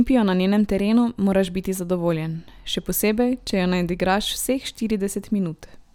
Olimpijo na njenem terenu, moraš biti zadovoljen, še posebej, če jo nadigraš vseh štirideset minut.